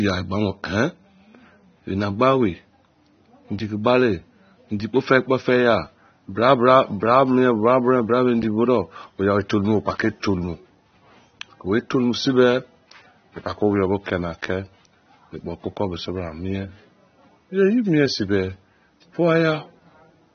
ya egbamu ehn ene agba owei endike gbaliei endi kpo fei kpo fei agh bira mie bira mie bo endi bonduo oya etolumu oh opake etolumo wei etolomo sin beh epake owiyoni be keni ake ekpo kuko bise bira mie ye eni mie sin beh